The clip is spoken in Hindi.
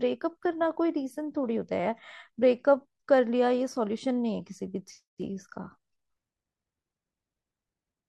ब्रेकअप करना कोई रीजन थोड़ी होता है यार। ब्रेकअप कर लिया ये सॉल्यूशन नहीं है किसी भी चीज का